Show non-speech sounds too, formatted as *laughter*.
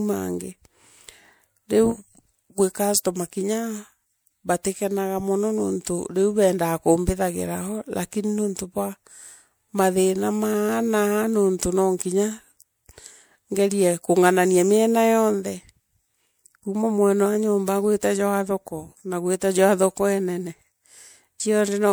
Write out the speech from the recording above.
Kiu, gwi customer kinya, batikonanaga mono nontu riu beendaa kumbithagira o lakini nontu bwa mathina ma aa na aa nontu no nkinya ngorie kunganania mena yoonthe kuuma mwena e nyomba gwita jwa thoko na jwa gwita thoko enene *unintelligible*